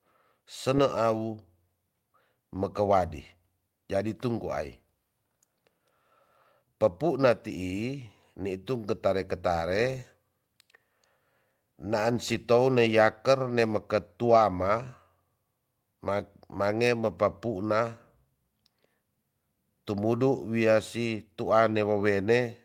sene awu mekewadi jadi tung koai papuna tii nitu ketare ketare nan setow leyaker ne meke tuama mane ma papuna tumudu wia si tuane wowene